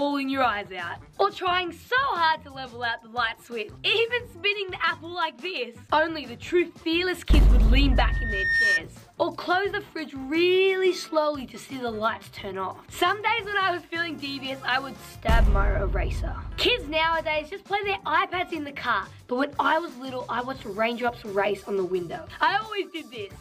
bawling your eyes out? Or trying so hard to level out the light switch, even spinning the apple like this. Only the true fearless kids would lean back in their chairs. Or close the fridge really slowly to see the lights turn off. Some days when I was feeling being devious, I would stab my eraser. Kids nowadays just play their iPads in the car. But when I was little, I watched Raindrops race on the window. I always did this.